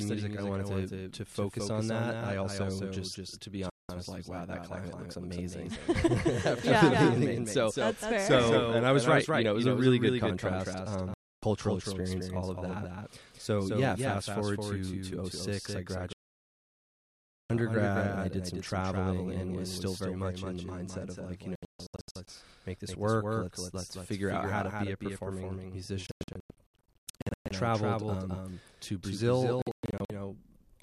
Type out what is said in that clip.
study music. I wanted to to focus on that. I also just, to be honest, was like, wow, that climate looks amazing after yeah. living in Maine. So that's fair. So, and I was right. You know, it was a really good contrast, um, cultural experience, all of that. So yeah, fast forward to to 06, I graduated undergrad, and I did some traveling, and was still very much in the mindset of like, you know, let's let's make this work. Let's let's figure out how to be a performing musician. And I traveled. Um, to Brazil, eh, you know,